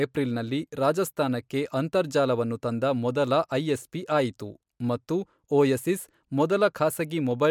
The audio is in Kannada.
ಏಪ್ರಿಲ್ನಲ್ಲಿ, ರಾಜಸ್ಥಾನಕ್ಕೆ ಅಂತರ್ಜಾಲವನ್ನು ತಂದ ಮೊದಲ ಐಎಸ್ಪಿ ಆಯಿತು ಮತ್ತು ಓಯಸಿಸ್, ಮೊದಲ ಖಾಸಗಿ ಮೊಬೈಲ್